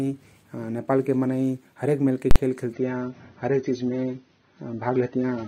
अइस्तहिं नेपालके मनै हरेक मेलके खेल खिल्तियाँ, हरेक चिझमे भाग लेहतियाँ